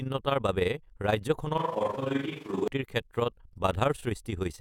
বিচ্ছিন্নতাৰ বাবে ৰাজ্যখনৰ অৰ্থনৈতিক প্ৰগতিৰ ক্ষেত্ৰত বাধাৰ সৃষ্টি হৈছে।